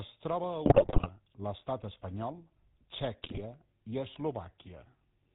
Es troba a Europa: l'Estat espanyol, Txèquia i Eslovàquia.